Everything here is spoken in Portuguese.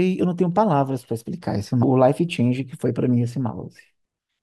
sei, eu não tenho palavras para explicar esse mouse, o life change que foi para mim esse mouse.